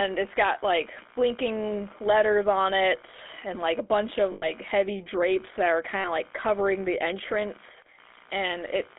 it's got like blinking letters on it, and like a bunch of like heavy drapes that are kind like covering the entrance, and it